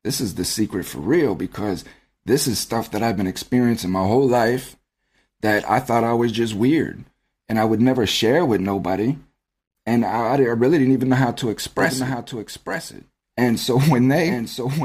this is the secret for real because this is stuff that i've been experiencing my whole life that i thought i was just weird and i would never share with nobody and i, I really didn't even know how to express it and so when they